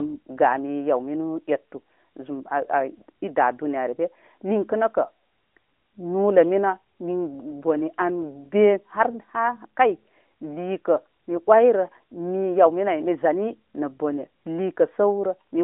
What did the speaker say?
zum gami yaw minu ettu zum a a i da' duniyarə re. Ninkə nəkə nulə minə min bone an mbe' har har kai likə mi oyrə mi yaw minu ay mi zni nə bone likə səwrə mi